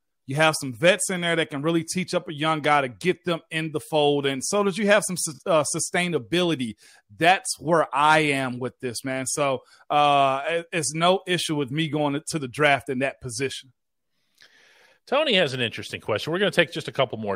You have some vets in there that can really teach up a young guy to get them in the fold. And so that you have some uh, sustainability. That's where I am with this, man. So uh, it's no issue with me going to the draft in that position. Tony has an interesting question. We're going to take just a couple more